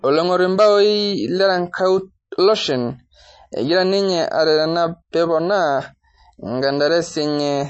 Olong'or imbaoi lerankau loshen, egira ninye arerena peponaa mkandarasi enye